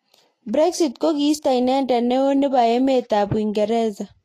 Brexit kokiisto inendet neo nebo emet ab Uingereza.